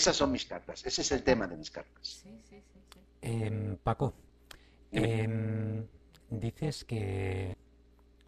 Esas son mis cartas, ese es el tema de mis cartas. Sí, sí, sí. Em, Paco, em, dices que,